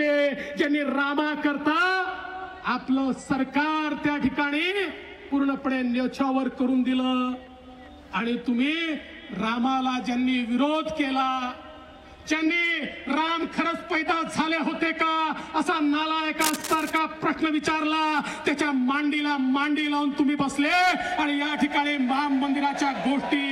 ज्यांनी रामा करता आपलं सरकार त्या ठिकाणी पूर्णपणे न्योछावर करून दिलं आणि तुम्ही रामाला ज्यांनी विरोध केला ज्यांनी राम खरंच पैदा झाले होते का असा नालायका सारखा प्रश्न विचारला त्याच्या मांडीला मांडी लावून तुम्ही बसले आणि या ठिकाणी राम मंदिराच्या गोष्टी